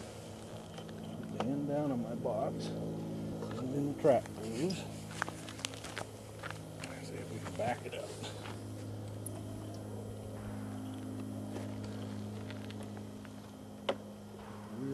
Put down on my box, and then the track moves. See if we can back it up.